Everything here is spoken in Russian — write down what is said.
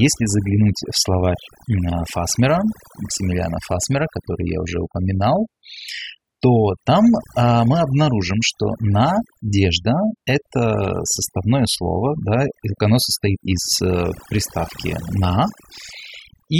если заглянуть в словарь э, Фасмера, Максимилиана Фасмера, который я уже упоминал, то там а, мы обнаружим, что надежда это составное слово, да, оно состоит из э, приставки на